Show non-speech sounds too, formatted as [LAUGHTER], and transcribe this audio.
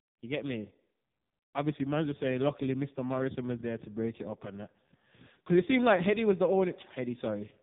You get me? Obviously, man's just saying luckily Mr. Morrisson was there to break it up and that. Cause it seemed like Headie was the only [TSK] Headie, sorry.